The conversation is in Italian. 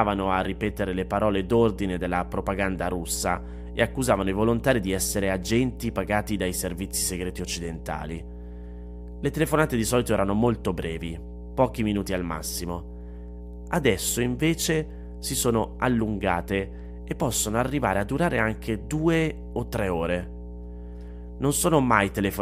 a ripetere le parole d'ordine della propaganda russa e accusavano i volontari di essere agenti pagati dai servizi segreti occidentali. Le telefonate di solito erano molto brevi, pochi minuti al massimo. Adesso invece si sono allungate e possono arrivare a durare anche due o tre ore. Non sono mai